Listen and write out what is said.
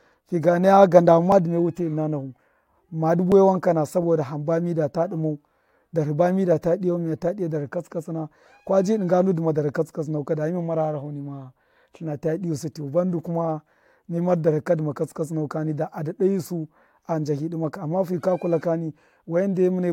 fi ga naya gandamama dṫme wute ṫna nafu madṫ buwai wankana saboda hamba mida ta dṫmau darhṫ ba mida ta diyau miya ta dṫya darhṫ katsṫ katsina kwaji dṫnga nu dṫma darhi katsṫnauka da mima mawa gharahau mime tlṫna ta dṫyusṫ tṫu bandu kuma mi nar darhṫ ka dṫ ma katsṫ katsṫ nau kani da a dadayi su a ndahṫ dṫma kṫ amma fika kula kani wan yande muna